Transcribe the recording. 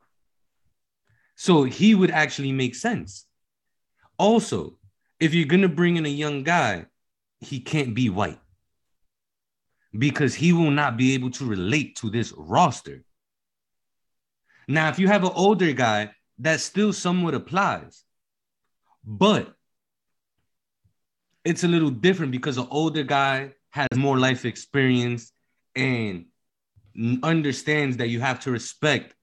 So he would actually make sense. Also, if you're going to bring in a young guy, he can't be white because he will not be able to relate to this roster. Now, if you have an older guy, that still somewhat applies. But it's a little different because an older guy has more life experience and understands that you have to respect